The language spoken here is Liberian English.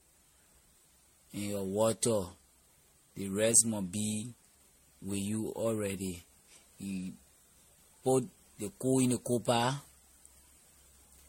and your water ley rice mon be with you already you put ley coal in ley coal pah